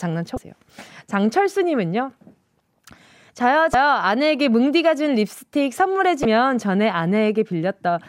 장난쳐보세요. 장철수님은요? 자요, 자요. 아내에게 뭉디가 준 립스틱 선물해주면 전에 아내에게 빌렸던,